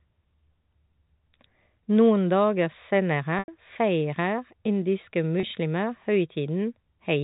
Noen dager senere feirer indiske muslimer høytiden